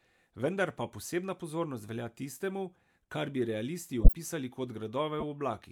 Vendar pa posebna pozornost velja tistemu, kar bi realisti opisali kot gradove v oblakih.